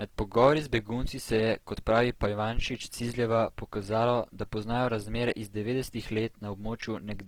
Med pogovori z begunci se je, kot pravi Pajvančić Cizljeva, pokazalo, da poznajo razmere iz devetdesetih let na območju